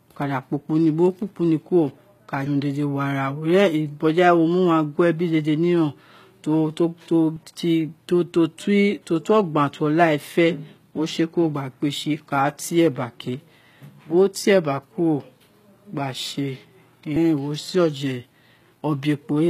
wo ka jirin urun dede wo ara wo wa mu wo anghe biri urun dede mi tiowi uwan ti okare fe wo se kuro gba gbe si ka te eba kēē bi wo te eba kuro gba se tēri wo se oje obe-ekpo éè